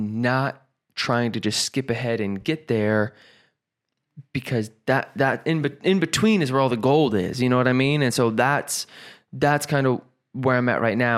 not trying to just skip ahead and get there because that that in in between is where all the gold is, you know what I mean? And so that's that's kind of where I'm at right now